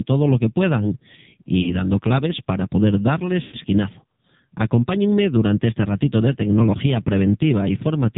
todo lo que puedan y dando claves para poder darles esquinazo. Acompáñenme durante este ratito de tecnología preventiva y formativa